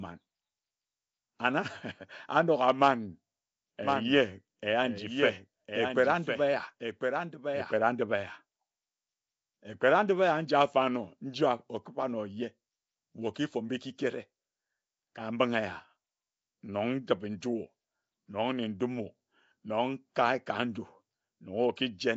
oman and anoga aman eje eya nji mfe epera ndip eya epera ndip eya, epera ndip eya nji afarnor njia okiba anor oje wae okifom biji kere ka mbinghe eya nong ndipe-nju nong nedumoo nong kae ka nju nong oki jen